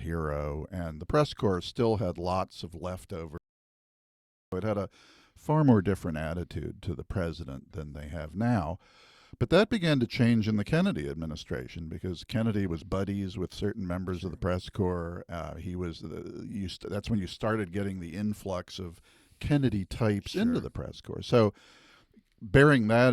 hero, and the press corps still had lots of leftovers it had a far more different attitude to the president than they have now. But that began to change in the Kennedy administration because Kennedy was buddies with certain members of the press corps. Uh, he was the, st- that's when you started getting the influx of Kennedy types sure. into the press corps. So, bearing that